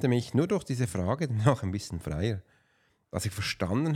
mich nur durch diese Frage noch ein bisschen freier. Als ich verstanden